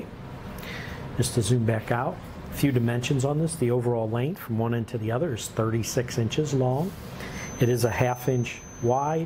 Just to zoom back out, a few dimensions on this. The overall length from one end to the other is 36 inches long. It is a half inch wide,